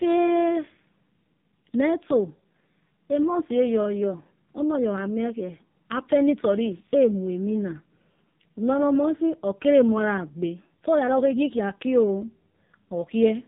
efenie itsso. emosi eyoyi ono. iya okhakhie. emuamina. umie. ono omosi. ekelemoya gbo itso oya lokhe khikhie aki oh oklue